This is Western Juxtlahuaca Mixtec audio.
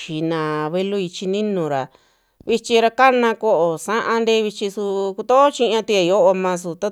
kixina bueloi chininu ra vichi ra kana ko'o sa'a tee vichi su kutoo chiña tuiya yooma su